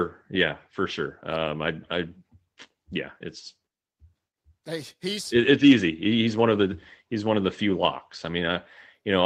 Yeah, for sure. Um, I, I, yeah, it's Hey, he's it, it's easy. He's one of the he's one of the few locks. I mean, I you